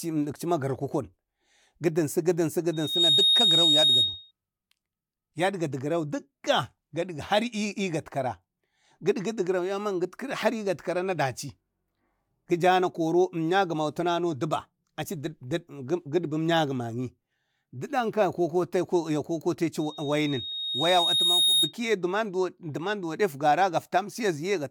muduku gərakukon. Gə dənsə, gədənsana dukka grau yaɗgadu, yaɗgadu gərau dəkka har i gatkara. Gadgəda garkrarau yauman. Achi gi jana koro əmnyagəmaŋi dəɗanka kokoti ya kokoteci ci wayinən, wayau atəman ko bəkaye dəman, dəman duwo ɗek əgvara dəsgamchi aziye ka